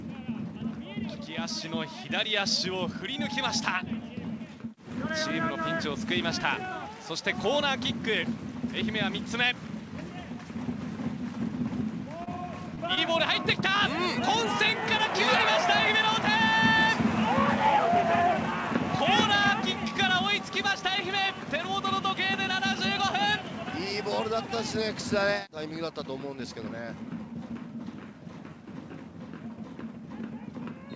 利き足の左足を振り抜きましたチームのピンチを救いましたそしてコーナーキック愛媛は3つ目いいボール入ってきた、混戦から決まりました愛媛のコーナーキックから追いつきました愛媛手元の時計で75分いいボールだったすね、楠ねタイミングだったと思うんですけどね